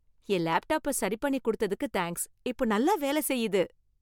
என் லேப்டாப்ப சரி பண்ணி கொடுத்ததுக்கு தேங்க்ஸ். இப்ப நல்லா வேல செய்யுது.